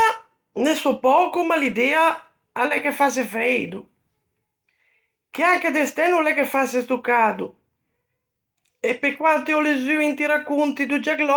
ne sò pöco, ma l'idea a l'é che fasse freido. Che anche de stæ no l'é che fasse sto cado. E, pe quante ò lezzuo inti racconti de Jack